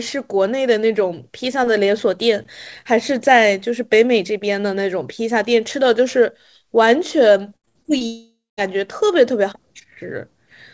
是国内的那种披萨的连锁店，还是在就是北美这边的那种披萨店吃的，就是完全不一感觉特别特别好吃。